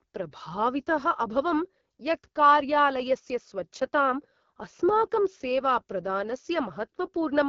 प्रभावितः अभवं यत् कार्यालयस्य स्वच्छताम् अस्माकं सेवाप्रदानस्य महत्त्वपूर्णं